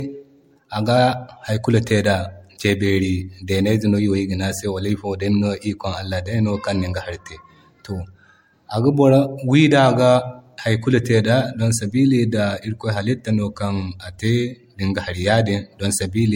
aga hari kulu te da, kebeeri denay ze day no iri ya ga ne a se, wala ifo day no ikon Allah day no kan aniga hari te. To aga boro wi da aga hari kulu te da don sabili da irikoy halitta no kan ate yadin, don sabili